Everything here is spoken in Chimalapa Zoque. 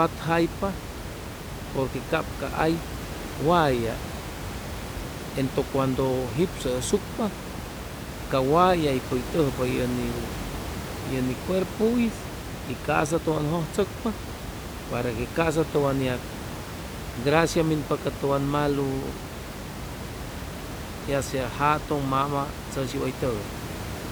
watjaypa porque cap ca hay wayay entʉ cuando jipsʉ asucpa ca wayaypʉ hʉy tʉjʉpa yʉ ni yʉ ni cuerpu'is y ca'sa tʉwan jʉjchʉcpa para que ca'sa tʉwan yag gracia minpa ca tʉwan malu ya sea jatʉŋ, mam, tzʉshi way tʉgay